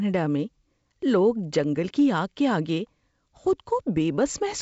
Canada میں لوگ جنگل کی آگ کے آگے خود کو بے بس